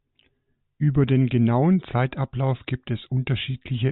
Über den genauen Zeitablauf gibt es unterschiedliche